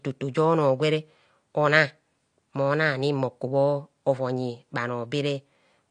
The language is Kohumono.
etoto ja onor gwere ona mona ani mmokubho ovonyi bhanor bere